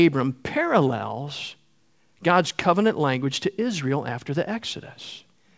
Abram parallels God's covenant language to Israel after the Exodus.